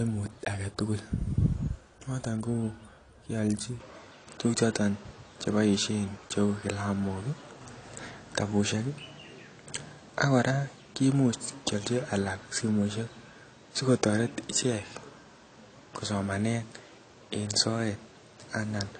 koimut aketugul noton ko kiolji tuguk choton cheu kilamok ih kitabusiek ih ak kora kimuch kiolji alak simoisiek sikotoret ichek kosomanen en soet anan